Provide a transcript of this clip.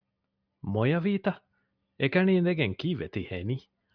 މޮޔަވީތަ؟ އެކަނި އިނދެގެން ކީއްވެ ތި ހެނީ؟